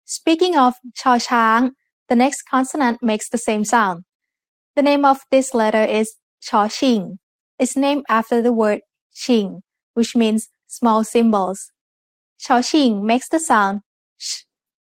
Speaking of chao chang, the next consonant makes the same sound. The name of this letter is chao xing, is named after the word ching, which means small cymbals. Ching makes the sound sh